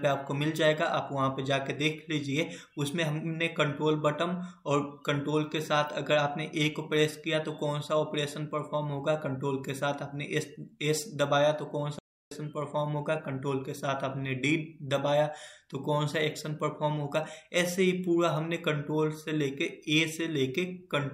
पे आपको मिल जाएगा आप वहाँ पे जाके देख लीजिए उसमें हमने कंट्रोल बटन और कंट्रोल के साथ अगर आपने ए को प्रेस किया तो कौन सा ऑपरेशन परफॉर्म होगा कंट्रोल के साथ आपने एस एस दबाया तो कौन ऑपरेशन परफॉर्म होगा कंट्रोल के साथ आपने डी दबाया तो कौन सा एक्शन परफॉर्म होगा ऐसे ही पूरा हमने कंट्रोल से लेके ए से लेके